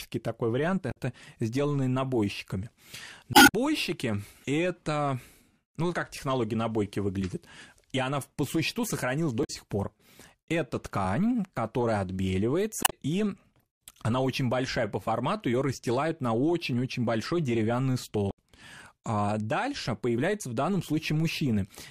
такой вариант, это сделанные набойщиками. Набойщики – это ну, как технология набойки выглядит. И она по существу сохранилась до сих пор. Это ткань, которая отбеливается, и она очень большая по формату, ее расстилают на очень-очень большой деревянный стол. А дальше появляется в данном случае мужчины.